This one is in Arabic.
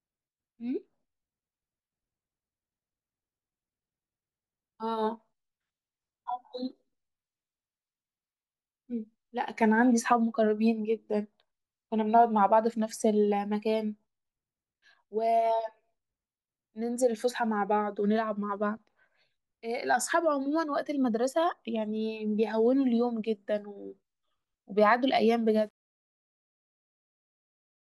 م? اه لا كان عندي صحاب مقربين جدا كنا بنقعد مع بعض في نفس المكان وننزل الفسحة مع بعض ونلعب مع بعض إيه، الأصحاب عموما وقت المدرسة يعني بيهونوا اليوم جدا و- وبيعدوا الأيام بجد